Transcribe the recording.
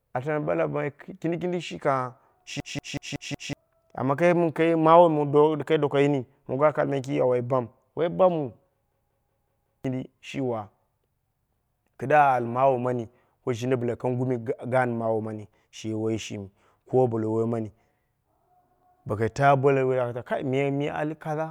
A tani bo lammai kindi kindi shi kwi shi amma kai mi kai mawo kai doka yini mongo aka almai ki a wai bami woi bammu kindi shi wa, kɨdda a al mawo maani wo shi jinda bɨla kang gumi gaan mawo mani shi woiyi shimi kowa bɨla wa mani. Bo kai taa bo bo lambe a ɓale